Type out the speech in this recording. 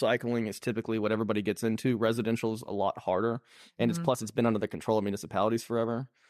recycling is typically what everybody gets into. Residential is a lot harder, and mm-hmm. it's plus it's been under the control of municipalities forever.